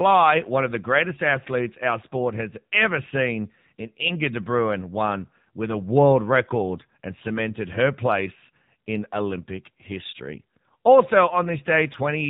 fly, one of the greatest athletes our sport has ever seen in Inge de Bruijn won with a world record and cemented her place in Olympic history. Also, on this day 20